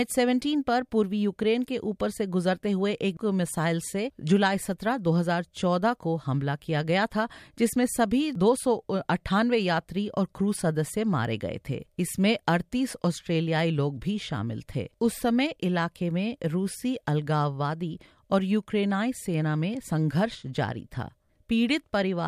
H seventeen पर पूर्वी Ukraine के ऊपर से गुजरते हुए एक मिसाइल से जुलाई 17, 2014 को हमला किया गया था जिसमें सभी दो यात्री और क्रू सदस्य मारे गए थे इसमें अड़तीस ऑस्ट्रेलियाई लोग भी शामिल थे उस समय इलाके में रूसी अलगाववादी और यूक्रेनाई सेना में संघर्ष जारी था पीड़ित परिवारों